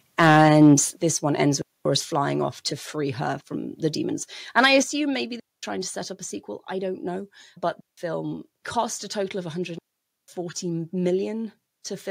and this one ends Horus flying off to free her from the demons. And I assume maybe they trying to set up a sequel. I don't know, but film cost a total of 140 million to